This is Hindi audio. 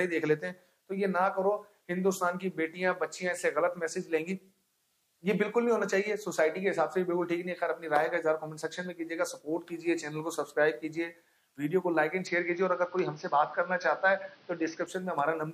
देख लेते हैं तो ये ना करो हिंदुस्तान की बेटियां बच्चियां इससे गलत मैसेज लेंगी ये बिल्कुल नहीं होना चाहिए सोसाइटी के हिसाब से बिल्कुल ठीक नहीं है खैर अपनी राय का इजहार कमेंट सेक्शन में कीजिएगा सपोर्ट कीजिए चैनल को सब्सक्राइब कीजिए वीडियो को लाइक एंड शेयर कीजिए और अगर कोई हमसे बात करना चाहता है तो डिस्क्रिप्शन में हमारा नंबर